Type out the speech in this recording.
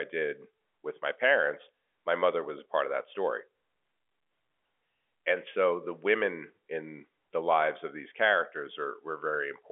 did with my parents, my mother was a part of that story. And so the women in the lives of these characters are were very